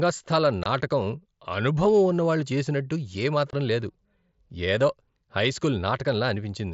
రంగస్థల నాటకం అనుభవం ఉన్నవాళ్ళు చేసినట్టు ఏ మాత్రం లేదు. ఏదో హైస్కూల్ నాటకంలా అనిపించింది.